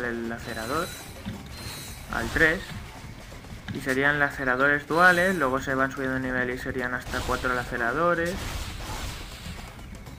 el lacerador al 3 y serían laceradores duales, luego se van subiendo de nivel y serían hasta cuatro laceradores.